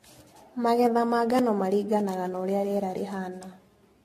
Magetha ma ngano maringanaga na ũrĩa riera rĩhana.